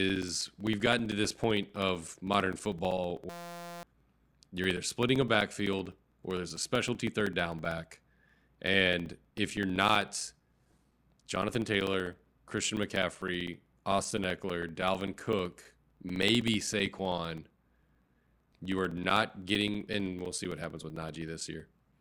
is we've gotten to this point of modern football you're either splitting a backfield or there's a specialty third down back. And if you're not Jonathan Taylor, Christian McCaffrey, Austin Ekeler, Dalvin Cook, maybe Saquon – you are not getting, and we'll see what happens with Najee this year.